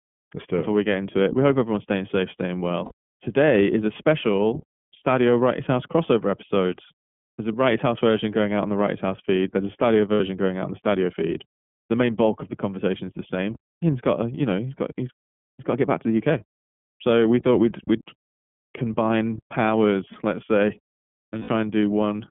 Let's do it. Before we get into it, we hope everyone's staying safe, staying well. Today is a special Stadio Wright's House crossover episode. There's a Wright's House version going out on the Wright's House feed. There's a Stadio version going out on the Stadio feed. The main bulk of the conversation is the same. Ian's got, a, you know, he's got he's he's got to get back to the UK. So we thought we'd we'd combine powers, let's say, and try and do one